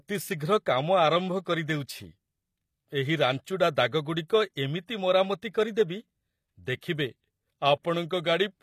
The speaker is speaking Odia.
ଅତିଶୀଘ୍ର କାମ ଆରମ୍ଭ କରିଦେଉଛି, ଏହି ରାଞ୍ଚୁଡ଼ା ଦାଗଗୁଡ଼ିକ ଏମିତି ମରାମତି କରିଦେବି, ଦେଖିବେ, ଆପଣଙ୍କ ଗାଡ଼ି